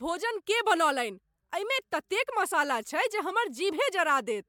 भोजन के बनौलनि? एहिमे ततेक मसाला छैक जे हमर जीभे जरा देत ।